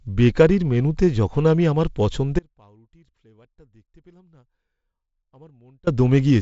বেকারির মেনুতে যখন আমি আমার পছন্দের দমে